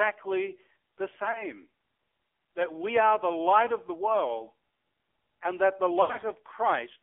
exactly the same that we are the light of the world and that the light of Christ,